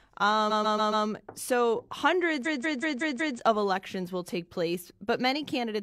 Um, so hundreds of elections will take place, but many candidates